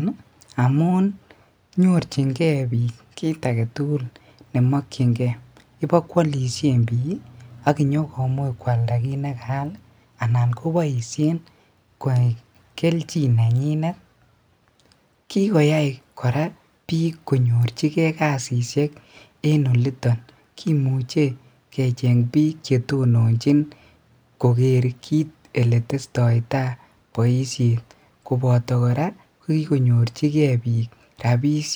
ii amun nyorjingee bik kit agetugul nemokyingee ibokwolishen bik ii ak inyokomuch kwalda kit nekaal anan koboishen koai keljin nenyinet ,ki koyai koraa bik konyorjigee kasisiek en oliton kimuche kecheng bik chetononjin koker kit eletestoitaa boishet koboto koraa kikonyorjigee bik rabishek